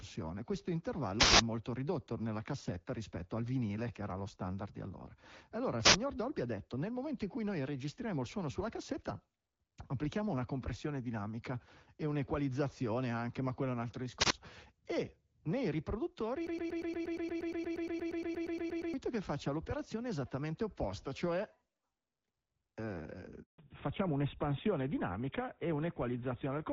distorsione. Questo intervallo è molto ridotto nella cassetta rispetto al vinile che era lo standard di allora. Allora il signor Dolby ha detto nel momento in cui noi registriamo il suono sulla cassetta applichiamo una compressione dinamica e un'equalizzazione anche, ma quello è un altro discorso. E nei riproduttori circuito che faccia l'operazione esattamente opposta, cioè eh, facciamo un'espansione dinamica e un'equalizzazione al